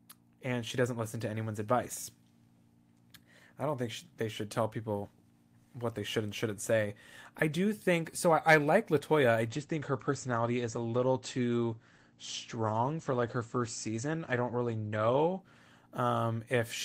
and she doesn't listen to anyone's advice. I don't think sh- they should tell people what they should and shouldn't say. I do think so. I, I, like Latoya. I just think her personality is a little too strong for like her first season. I don't really know um, if